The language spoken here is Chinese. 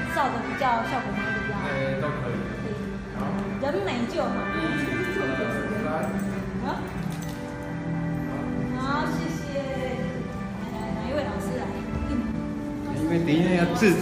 照的比较效果不一样。哎，都可以。对，人美就好。嗯，好，谢谢。因为底下要制